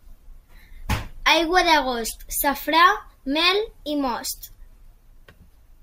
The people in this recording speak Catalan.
Aigua d'agost: safrà, mel i most.